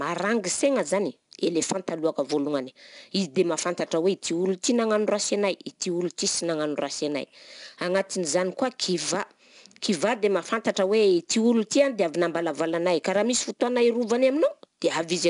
marangin-saigna zany, elefanta aloha ka voalohany, izy de mahafantatra hoe ity olona ity nagnano rasy anay, ity olona ity sy nagnano rasy agnay, agnatin'izany koa kivà, kivà de mahafantatra hoe ity olona ity a dia avy nambalavala anay ka raha misy fotoana iarovany aminao dia avy izy